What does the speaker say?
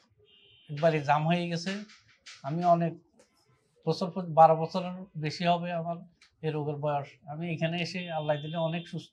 একবারে জাম হয়ে গেছে আমি অনেক বছর বারো বছরের বেশি হবে আমার এ রোগের বয়স আমি এখানে এসে আল্লাহ দিলে অনেক সুস্থ